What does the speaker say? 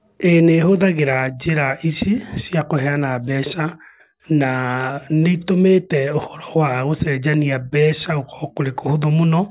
Ĩĩ nĩhũthagĩra njĩra ici cia kũheana mbeca, naa nĩitũmĩte ũhoro wa gũcenjania mbeca gũkorũo kũrĩ kũhũthũ mũno,